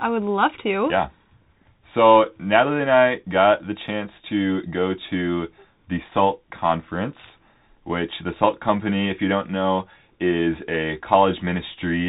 I would love to. Yeah. So Natalie and I got the chance to go to the SALT conference, which the SALT company, if you don't know, is a college ministry